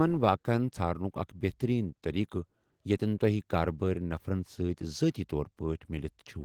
تِمَن واقعن ژھانُک اکھ بہترین طریقہٕ یَتٮ۪ن تُۄہہِ کارٕبٲرۍ نفرن سۭتۍ ذٲتی طور پٲٹھۍ مِلتھ چھِو